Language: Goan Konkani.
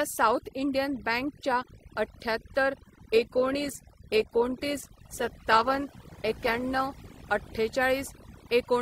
साउथ इंडियन बँक च्या अठ्ठ्यात्तर एकोणिस एकोणतीस सत्तावन एक्याण्णव अठ्ठेचाळीस